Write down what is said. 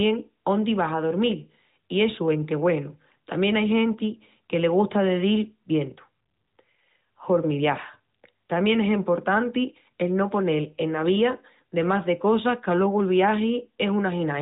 tamién ondi vas a dormil i essu enque, güenu, tamién ai genti que le gusta de dil viendu hormi viaja. Tamién es emportanti el no ponel ena vía de más de cosas qu'alogu el viagi es un aginaeru.